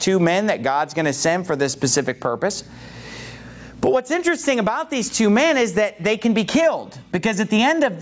two men that God's going to send for this specific purpose. But what's interesting about these two men is that they can be killed because at the end of